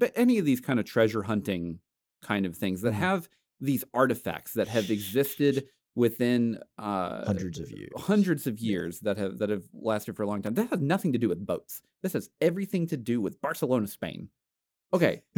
but any of these kind of treasure hunting kind of things that mm-hmm. have these artifacts that have existed within uh, hundreds of years, hundreds of years that have that have lasted for a long time. That has nothing to do with boats. This has everything to do with Barcelona, Spain. Okay.